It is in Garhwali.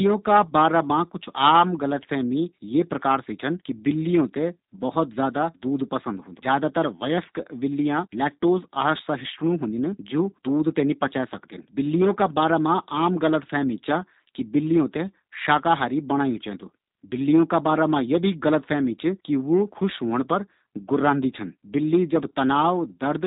का बारा मा कुछ भ्रम छन कि बिल्लियों ते दूध बहुत ज्यादा पसंद होन्दु। ज्यादातर बिल्ली लकसते असहिष्णु होदिन जु दूध ते नी पचे सकदिन बिल्लियों ते शाकाहारी होयुं